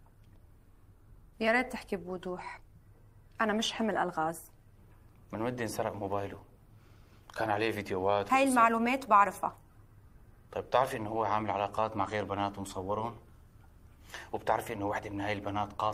يا ريت تحكي بوضوح أنا مش حمل ألغاز من ودي انسرق موبايله كان عليه فيديوهات هاي المعلومات بعرفها طيب بتعرفي إنه هو عامل علاقات مع غير بنات ومصورهم؟ وبتعرفي إنه وحدة من هاي البنات